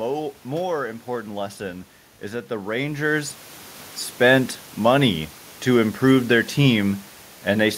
mo- more important lesson is that the Rangers spent money to improve their team and they